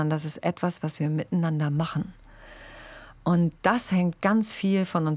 das ist etwas, was wir miteinander machen. Und das hängt ganz viel von uns